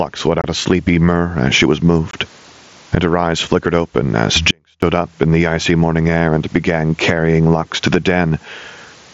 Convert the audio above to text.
Lux let out a sleepy murr as she was moved, and her eyes flickered open as Jinx stood up in the icy morning air and began carrying Lux to the den.